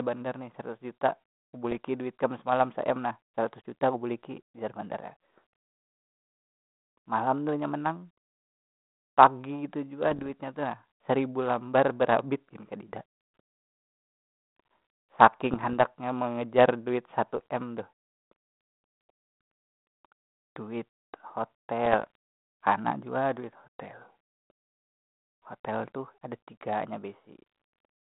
bandar ni saratus juta ku buliki duit kam samalam se m nah seratus juta ku buliki jar bandarnya malam tuh inya menang pagi tu jua duitnya tu nah saribu lambar berabit gin kadida, saking handaknya mengejar duit satu m tuh, duit hotel kana jua duit hotel, hotel tuh ada tiga inya beisi